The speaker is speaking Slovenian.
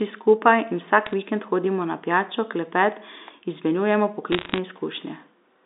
skupaj in vsak vikend hodimo na pijačo, klepet, izmenjujemo poklicne izkušnje.